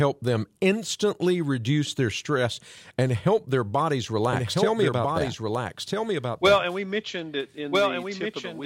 help them instantly reduce their stress and help their bodies relax. Tell me about that. Well, and we mentioned it in the tip of the week